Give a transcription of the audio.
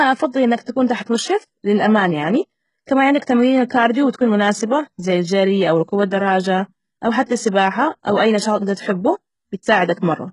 أفضل إنك تكون تحت مشرف للأمان، يعني كمان عندك تمرين الكارديو، وتكون مناسبة زي الجري أو القوة الدراجة، أو حتى السباحة، أو أي نشاط أنت تحبه بتساعدك